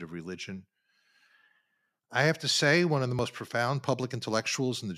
of Religion. I have to say, one of the most profound public intellectuals in the